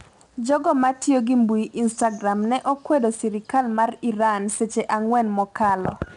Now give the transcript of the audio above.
Jogo matiyo gi mbui instagram ne okwedo sirikal mar Iran seche ang'wen mokalo